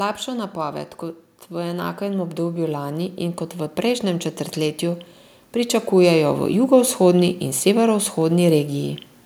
Slabšo napoved kot v enakem obdobju lani in kot v prejšnjem četrtletju pričakujejo v jugovzhodni in severovzhodni regiji.